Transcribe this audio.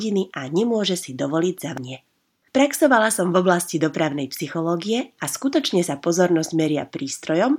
hodiny a nemôže si dovoliť zaváhanie. Praxovala som v oblasti dopravnej psychológie a skutočne sa pozornosť meria prístrojom,